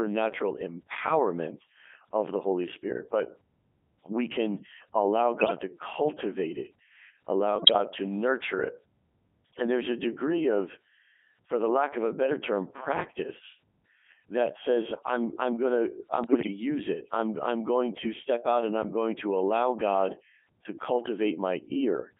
supernatural empowerment of the Holy Spirit, but we can allow God to cultivate it, allow God to nurture it. And there's a degree of for the lack of a better term practice that says I'm I'm going to I'm going to use it. I'm I'm going to step out and I'm going to allow God to cultivate my ear.